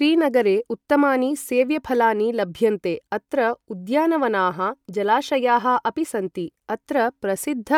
श्रीनगरे उत्तमानि सेव्यफलानि लभ्यन्ते अत्र उद्यानवनाः जलाशयाःअपि सन्ति अत्र प्रसिद्धः